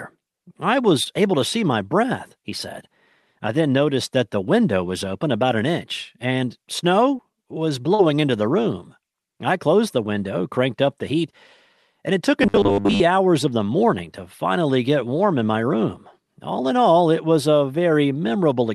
I was able to see my breath, he said. I then noticed that the window was open about an inch, and snow was blowing into the room. I closed the window, cranked up the heat, and it took until the wee hours of the morning to finally get warm in my room. All in all, it was a very memorable